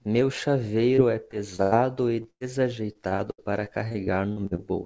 Meu chaveiro é pesado e desajeitado para carregar no meu